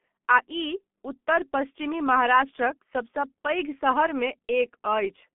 आ ई उत्तर पश्चिमी महाराष्ट्रक सभसँ पैघ शहरमे एक अछि।